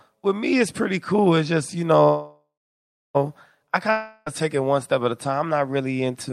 with me, it's pretty cool. It's just you know. I kind take it one step at a time. I'm not really into